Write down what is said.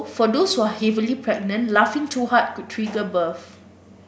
for those who are heavily pregnant laughing too hard could trigger birth